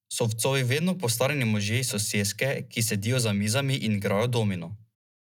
so v Covi vedno postarani možje iz soseske, ki sedijo za mizami in igrajo domino.